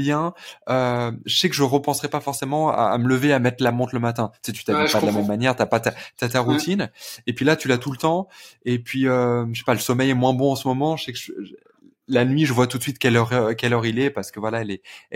bien euh, je sais que je repenserai pas forcément à, me lever à mettre la montre le matin tu sais tu t'habilles pas de la même manière t'as pas ta, ta routine et puis là tu l'as tout le temps et puis euh, je sais pas le sommeil est moins bon en ce moment je sais que je, la nuit, je vois tout de suite quelle heure, euh, quelle heure il est parce que voilà, elle est,